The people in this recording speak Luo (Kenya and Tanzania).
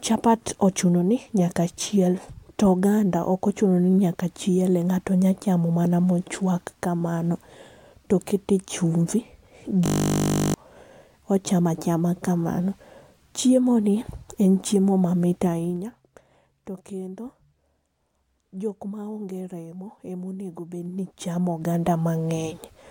chapat ochuno ni nyaka chiel to oganda ok ochuno ni nyaka chiele ng'ato nyalo chamo mana mochuak kamano to okete chumbi O